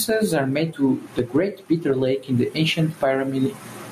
are made to the Great Bitter Lake in the ancient Pyramid